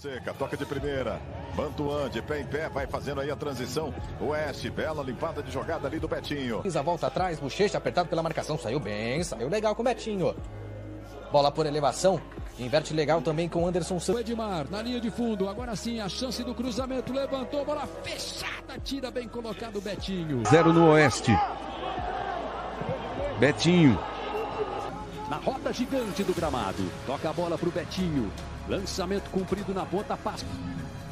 Seca, toca de primeira. Mantuan de pé em pé, vai fazendo aí a transição. Oeste, bela limpada de jogada ali do Betinho. a volta atrás, bochecha apertado pela marcação. Saiu bem, saiu legal com o Betinho. Bola por elevação. Inverte legal também com Anderson Silva. Edmar na linha de fundo. Agora sim a chance do cruzamento. Levantou, bola fechada. Tira bem colocado o Betinho. Zero no Oeste. Betinho. Na roda gigante do gramado. Toca a bola pro Betinho. Lançamento cumprido na ponta, passa.